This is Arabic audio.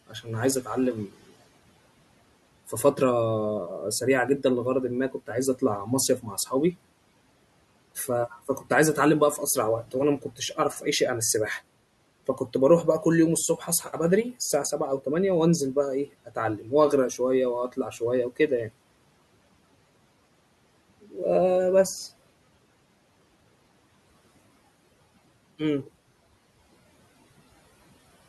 عشان عايز اتعلم في فتره سريعه جدا لغرض ما كنت عايز اطلع مصيف مع اصحابي ف... فكنت عايز اتعلم بقى في اسرع وقت وانا ما كنتش اعرف اي شيء عن السباحه فكنت بروح بقى كل يوم الصبح اصحى بدري الساعه 7 او 8 وانزل بقى ايه اتعلم واغرق شويه واطلع شويه وكده يعني وبس امم